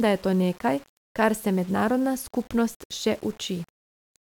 da je to nekaj, kar se mednarodna skupnost še uči.